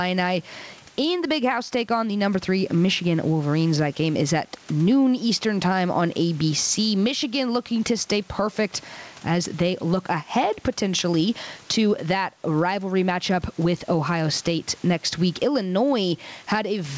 Illini in the Big House take on the number three Michigan Wolverines. That game is at noon Eastern time on ABC. Michigan looking to stay perfect as they look ahead potentially to that rivalry matchup with Ohio State next week. Illinois had a